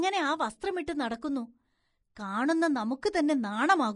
ആ വസ്ത്രമിട്ട് നടക്കുന്നു, കാണുന്ന നമുക്ക് തന്നെ നാണമാകുന്നു.